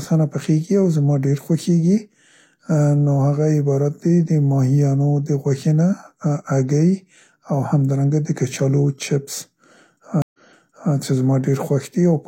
اسانه پخیګي او زما ډير خوښیګي نو هغه عبارت دي د ماهیانو د خوښې نه، هګۍ او همدارنګه د کچالو چپس چې زما ډير خوښ دي او په